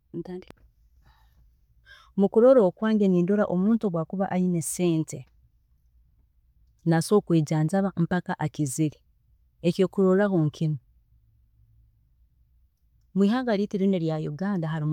Mukurola okwange, nindora omuntu obu akuba ayine sente, nasobola kwejanjaba paka akizire ekyokurorraho nki, mwihanga ryeitu erya uganda harumu